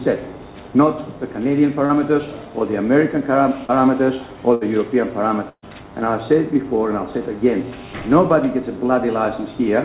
set not the Canadian parameters or the American parameters or the European parameters. And I've said it before and I'll say it again. Nobody gets a bloody license here